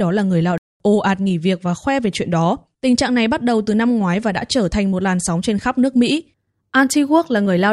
đó là người lao ồ ạt nghỉ việc và khoe về chuyện đó. Tình trạng này bắt đầu từ năm ngoái và đã trở thành một làn sóng trên khắp nước Mỹ. Anti-work là người lao